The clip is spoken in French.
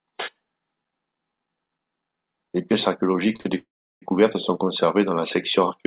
Les pièces archéologiques découvertes sont conservées dans la section